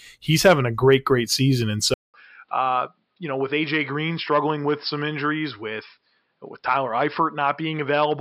he's having a great great season and so uh you know with AJ Green struggling with some injuries with with Tyler Eifert not being available